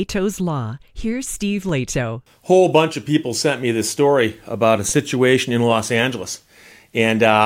Lehto's Law. Here's Steve Lehto. Whole bunch of people sent me this story about a situation in Los Angeles, and uh,